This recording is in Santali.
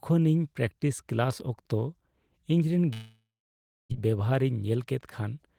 ᱡᱚᱠᱷᱚᱱ ᱤᱧ ᱯᱨᱮᱠᱴᱤᱥ ᱠᱞᱟᱥ ᱚᱠᱛᱚ ᱤᱧ ᱨᱮᱱ ᱵᱮᱣᱦᱟᱨ ᱤᱧ ᱧᱮᱞ ᱠᱮᱫ ᱠᱷᱟᱱ